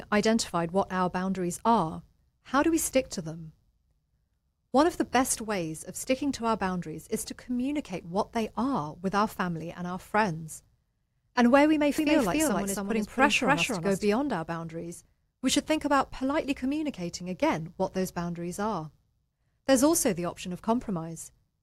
identified what our boundaries are, how do we stick to them? One of the best ways of sticking to our boundaries is to communicate what they are with our family and our friends. And where we may feel like someone is putting pressure on us to go beyond our boundaries, we should think about politely communicating again what those boundaries are. There's also the option of compromise.